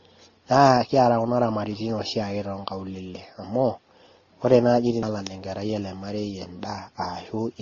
naa kieta kun iramaratin oshiake too inkaulele amu ore naaji tenelak enkerai enaaji endaa ashu